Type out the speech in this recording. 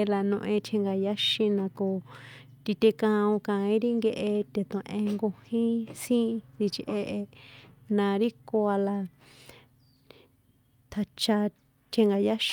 la nohe tjenka̱yáxin na ko titekaon kaín ri nkehe tetue̱n nkojín sin ichꞌe, na ri ko a la, tjacha tjenka̱yáxin